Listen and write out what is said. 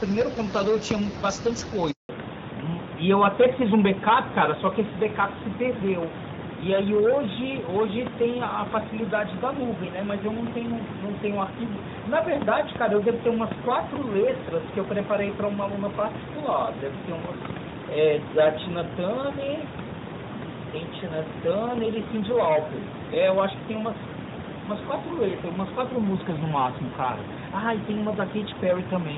primeiro computador, eu tinha bastante coisa. Hum, E eu até fiz um backup, cara, só que esse backup se perdeu. E aí hoje, hoje tem a facilidade da nuvem, né? Mas eu não tenho, não tenho arquivo. Na verdade, cara, eu devo ter umas quatro letras que eu preparei para uma aluna particular. Deve ter umas é, da Tina Turner, tem Tina Turner e Cyndi Lauper. É, eu acho que tem umas, umas quatro letras, umas quatro músicas no máximo, cara. Ah, e tem uma da Katy Perry também,